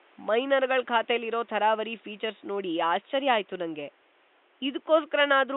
ಮೈನರ್‌ಗಳ್ ಖಾತೆಲಿರೋ ಥರಾವರಿ ಫೀಚರ್ಸ್ ನೋಡಿ ಆಶ್ಚರ್ಯ ಆಯ್ತು ನಂಗೆ, ಇದ್ಕೋಸ್ಕರನಾದ್ರೂ